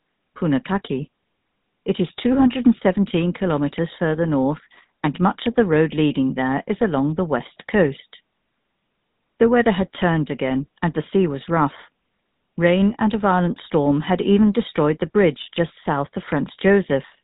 Punakaiki. It is 217 kilometres further north, and much of the road leading there is along the west coast. The weather had turned again, and the sea was rough. Rain and a violent storm had even destroyed the bridge just south of Franz Josef.